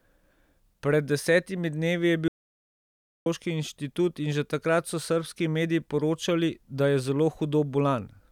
Pred desetimi dnevi je bil Onkološki inštitut in že takrat so srbski mediji poročali, da je zelo hudo bolan.